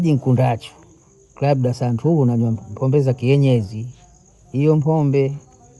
nikundacho, klabla santuhu na pombe za kienyeji, iyo mpombe,